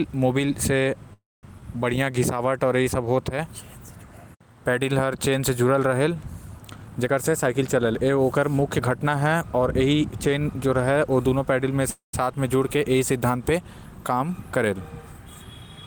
जो हे ओ चैन से जुडल रहते।